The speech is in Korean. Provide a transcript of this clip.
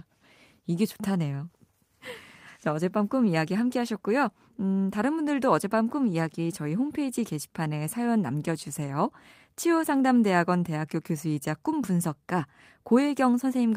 이게 좋다네요. 어젯밤 꿈 이야기 함께 하셨고요. 음, 다른 분들도 어젯밤 꿈 이야기 저희 홈페이지 게시판에 사연 남겨주세요. 치유상담대학원 대학교 교수이자 꿈 분석가 고혜경 선생님과